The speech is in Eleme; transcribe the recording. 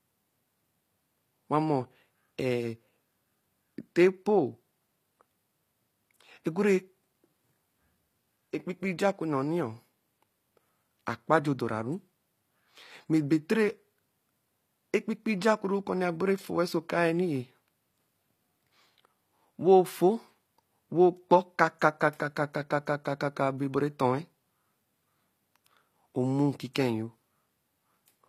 owamɔ err ete pole. ogurɛ ekpikpii ojaku nonior. Akpajo dora ru. Mɛ bɛ otoro ekpikpii ojaku ne okɔne boru efoe oso.ɔka-eni-eh. Wɛ ofo, wẹ ogbɔ eka eka eka eka eka bɛ ɛburu etɔɛn. Omu nkiken yo,